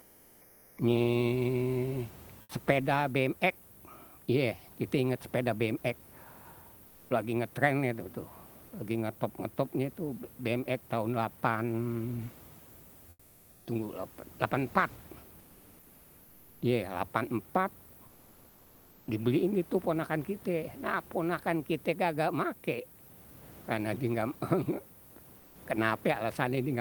jamannye sepeda bmx iye kita inget sepeda bmx, lagi ngetrennye deh tu lagi ngetop-ngetopnye tu bmx taun lapan tunggu lapan, lapan empat ye lapan empat dibeliin deh tu ponakan kite, nah ponakan kite kagak make kenape alesannye die ga